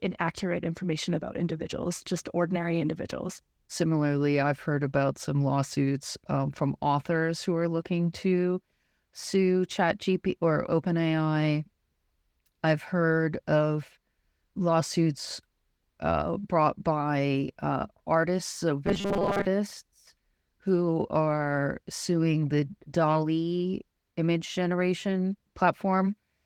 inaccurate information about individuals, just ordinary individuals. Similarly, I've heard about some lawsuits um, from authors who are looking to sue ChatGPT or OpenAI. I've heard of lawsuits uh, brought by uh, artists, so visual artists, who are suing the DALL-E image generation platform.